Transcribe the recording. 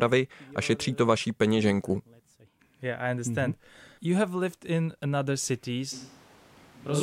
dopravy a šetří to vaší peněženku. Mhm.